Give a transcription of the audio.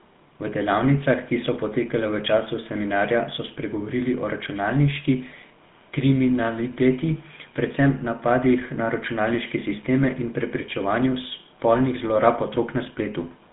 V delavnicah, ki so potekale v času seminarja, so spregovorili o računalniški kriminaliteti, predvsem napadih na računalniške sisteme in preprečevanju spolnih zlorab otrok na spletu.